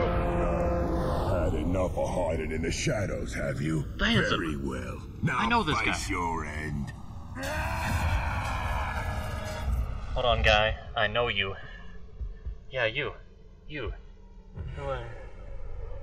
Had enough of hiding in the shadows, have you? Lansom. Very well. Now I know this face guy. your end. Hold on, guy. I know you. Yeah, you. You. No, I...